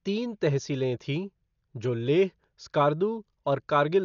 तीन तहसीलें थीं, जो लेह, स्कार्दू और कारगिल